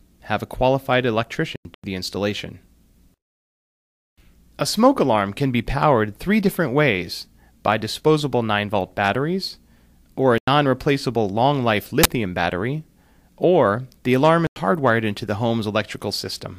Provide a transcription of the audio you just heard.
have a qualified electrician the installation. A smoke alarm can be powered three different ways by disposable 9 volt batteries, or a non replaceable long life lithium battery, or the alarm hardwired into the home's electrical system.